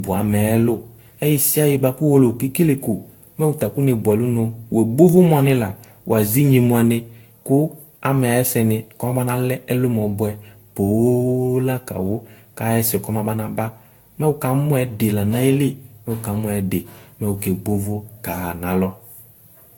amɛ ayɛlʋ ɛyisiayi bʋakʋ uwolowʋ kekele kʋ mʋ wuta kʋnebʋ ɛlo nʋ wobo yvʋ mʋani la wazinye muani kʋ amɛ ayʋsɛni kɔmalɛ ɛlʋmɔ bʋɛ poo lakawʋ ayɛ sɛ kɔmanaba mɛ wʋkamʋ ɛdila nayele mɛ wʋkamʋ ɛdi mɛ wʋkebo ʋvo kaxa nalɛ.